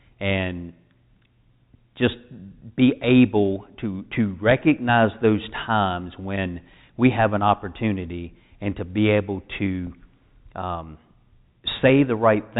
and just be able to, to recognize those times when we have an opportunity and to be able to um, say the right